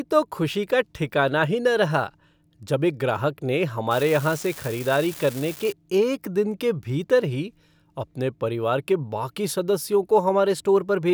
तो ख़ुशी का ठिकाना ही न रहा जब एक ग्राहक ने हमारे यहाँ से ख़रीदारी करने के एक दिन के भीतर ही अपने परिवार के बाकी सदस्यों को हमारे स्टोर पर